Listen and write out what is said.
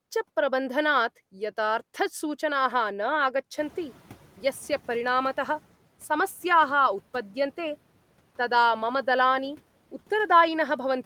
उच्चप्रबन्धनात् यथार्थसूचनाः न आगच्छन्ति, यस्य परिणामतः समस्याः उत्पद्यन्ते, तदा मम दलानि उत्तरदायिनः भवन्ति,